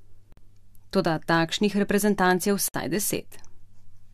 Toda takšnih reprezentanc je vsaj deset.